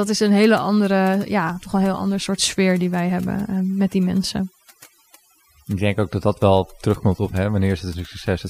dat is een hele andere, ja, toch een heel ander soort sfeer die wij hebben eh, met die mensen. Ik denk ook dat dat wel terugkomt op hè, wanneer is het een succes. Het